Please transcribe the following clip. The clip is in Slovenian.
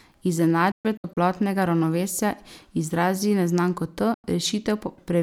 Iz enačbe toplotnega ravnovesja izrazi neznanko T, rešitev